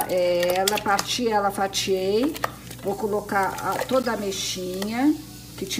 ela, parti ela, fatiei. Vou colocar a, toda a mexinha, que tinha